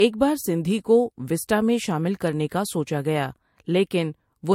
ایک بار سندھی کو وسٹا میں شامل کرنے کا سوچا گیا لیکں وہ